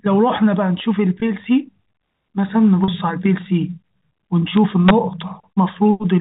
لو رحنا بقى نشوف البي ال سي مثلا نبص على البي ال سي ونشوف النقطة المفروض